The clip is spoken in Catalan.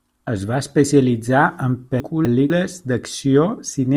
Es va especialitzar en pel·lícules d'acció, cinema